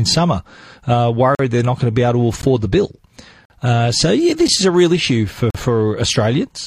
summer, uh, worried they're not going to be able to afford the bill. Uh, so yeah, this is a real issue for, for Australians,